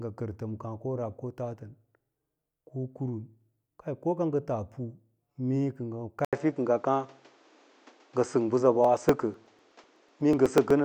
ngə kər təmkáá rab ko tatən ko kurum kai ko kangə taa pu mee kə ngə karfi kə ngə káá ngə sək bəsə ɓa maa a səkə, mee ngə səkə nə